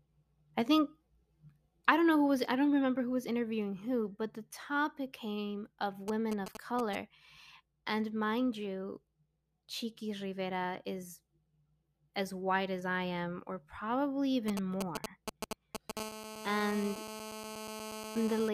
I think I don't know who was I don't remember who was interviewing who, but the topic came of women of color. And mind you, Chiqui Rivera is as white as I am, or probably even more. And the